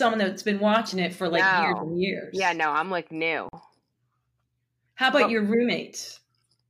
someone that's been watching it for like no. years and years. Yeah, no, I'm like new. How about but, your roommates?